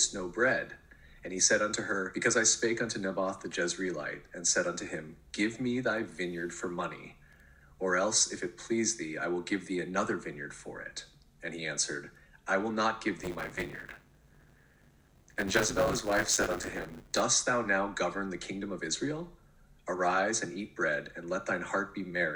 no bread? And he said unto her, Because I spake unto Naboth the Jezreelite, and said unto him, Give me thy vineyard for money, or else, if it please thee, I will give thee another vineyard for it. And he answered, I will not give thee my vineyard. And Jezebel his wife said unto him, Dost thou now govern the kingdom of Israel? Arise and eat bread, and let thine heart be merry.